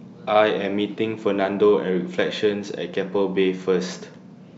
I Am meeting Fernando At flections At Keppel Bay First